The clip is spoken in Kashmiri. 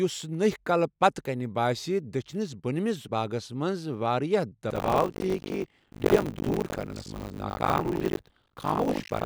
یُس نٕہہِ كلس پتہٕ كٕنہِ باسہِ، دٔچھنِس بونمِس باگس منٛز وارِیاہ دباو تہِ ہیكہِ ڈیمب دوٗر كرنس منز ناكام روٗزِتھ خاموش پٔر